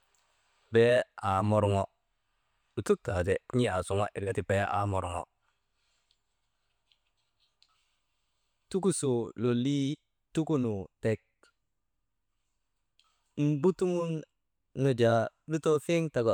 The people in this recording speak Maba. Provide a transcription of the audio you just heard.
bee aa morŋo lutok taka ti, n̰ee aa kurŋo irka ti bee aa morŋo, tukusoo lolii tukunuu tek, mbutuŋun nu jaa lutoo fiŋ taka